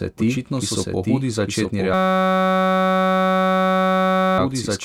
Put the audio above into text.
Očitno so se ti, ki so po hudi začetni reakciji